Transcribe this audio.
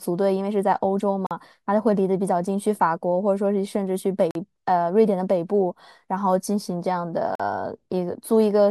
组队，因为是在欧洲嘛，他就会离得比较近，去法国或者说是甚至去北呃瑞典的北部，然后进行这样的一个租一个